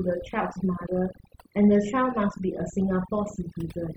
the child's mother and the child must be a Singapore citizen